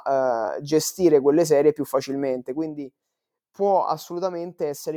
a eh, gestire quelle serie più facilmente, quindi può assolutamente essere